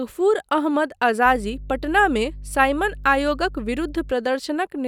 मग़फ़ूर अहमद अज़ाज़ी पटनामे साइमन आयोगक विरुद्ध प्रदर्शनक